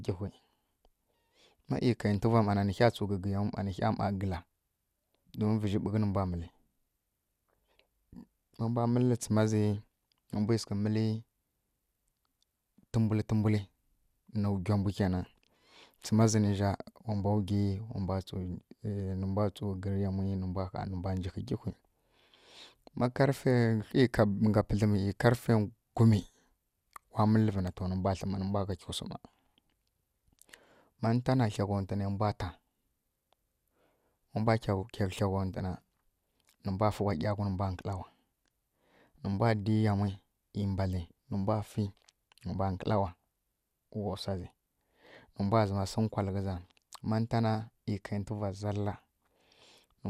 ma ei kai ntuvwa ˈma na nǝɦyan tsu gǝ yamwi nǝ ɦya ˈma gǝla don vǝzji ɓughi nǝ mbwa mǝli ma bnwa mǝllǝ tsǝma zi wa mbwi ˈma sǝghǝ mǝlǝ tǝmbwul tǝmbwuli na gwi mbwǝ kenan tsǝma zǝ nizja wa mbwa wgi wa mbwa tsu nǝ mbwa tsu gǝri yamwi nǝ mbwqa tsu ɦaani nǝ mbwa njiɦǝ ɡiɦwi ma karfe wtlie ga pǝdlǝmi ei karfe gumi wa mǝllǝvǝ na to nǝ mbwa ˈma tli nǝmbwa ma tsa swi ˈma ma nǝtana klaghwanwtu ne mbwa ta ma mbwa kya klaghwauntǝ na ne mbwa fǝ wgha ˈyaghuǝ nǝ mbwa kǝlawa nǝ mbwa di yamwi ei mbadli nǝ mbwa nǝ mbwa kǝlawa ghwa sa zi nǝ mbwa zǝma sǝ nkwalǝ ghǝza ma nǝntana e kai ntuvwa zalla nǝ